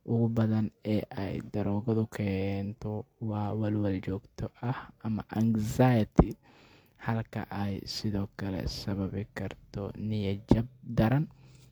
ugu badan ee ay daroogadu keento waa walwal joogto ah ama anxiety, halka ay sidoo kale sababi karto niyad-jab daran